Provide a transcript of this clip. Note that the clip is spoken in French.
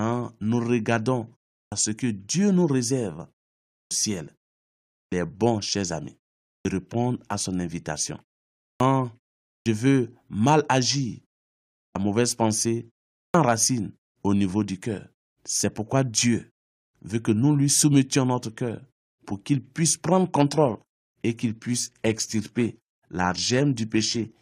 Quand nous regardons à ce que Dieu nous réserve ciel, est bon, chers amis, répondre à son invitation. Quand je veux mal agir, la mauvaise pensée prend racine au niveau du cœur. C'est pourquoi Dieu veut que nous lui soumettions notre cœur pour qu'il puisse prendre contrôle et qu'il puisse extirper la du péché